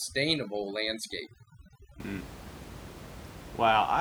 sustainable landscape. Mm. Wow, I